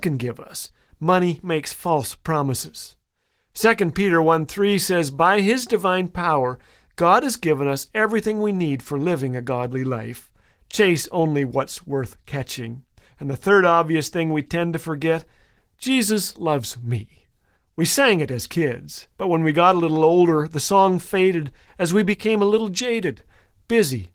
can give us money makes false promises. 2 Peter 1 3 says, By his divine power, God has given us everything we need for living a godly life. Chase only what's worth catching. And the third obvious thing we tend to forget Jesus loves me. We sang it as kids, but when we got a little older, the song faded as we became a little jaded, busy,